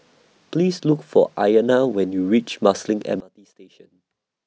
Please Look For Ayanna when YOU REACH Marsiling M R T Station